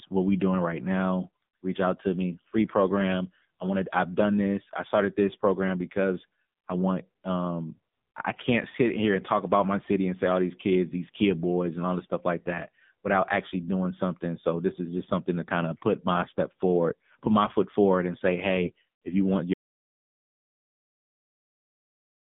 what we doing right now, reach out to me. Free program. I wanted I've done this. I started this program because I want um I can't sit here and talk about my city and say all these kids, these kid boys and all this stuff like that without actually doing something. So this is just something to kind of put my step forward, put my foot forward and say, hey, if you want your me